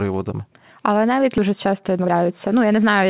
приводами. Але навіть дуже часто відмовляються. Ну, я не знаю,